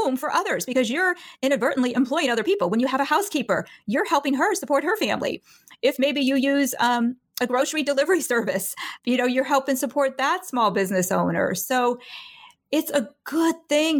boom for others because you're inadvertently employing other people. When you have a housekeeper, you're helping her support her family. If maybe you use um, a grocery delivery service, you know, you're helping support that small business owner. So it's a good thing